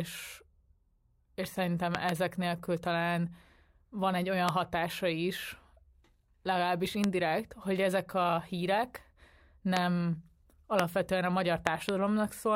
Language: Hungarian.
és és szerintem ezek nélkül talán van egy olyan hatása is, legalábbis indirekt, hogy ezek a hírek nem alapvetően a magyar társadalomnak